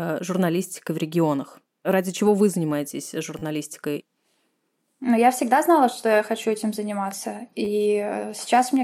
журналистикой в регионах? Ради чего вы занимаетесь журналистикой? Но ну, я всегда знала, что я хочу этим заниматься. И э, сейчас, мне